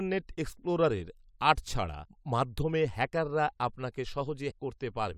এক্সপ্লোরারের আট ছাড়া মাধ্যমে হ্যাকাররা আপনাকে সহজে করতে পারবে